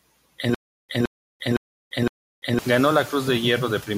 En la ganó la Cruz de Hierro de primera